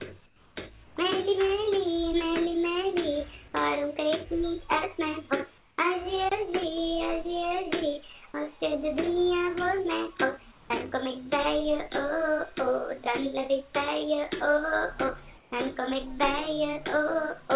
Melly, Melly, Melly, Melly, waarom kijk ik niet uit mijn oog? Azie, Azie, Azie, Azie, als je de dunia voor mij koopt, dan kom ik bij je, oh, oh, dan blijf ik bij je, oh, oh, dan kom ik bij je, oh,